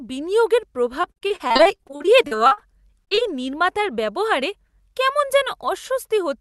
বিনিয়োগের প্রভাবকে হেলায় উড়িয়ে দেওয়া এই নির্মাতার ব্যবহারে কেমন যেন অস্বস্তি হচ্ছে